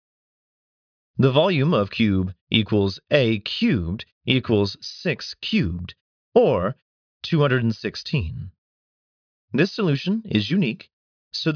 The volume of cube equals a cubed equals 6 cubed, or 216. This solution is unique, so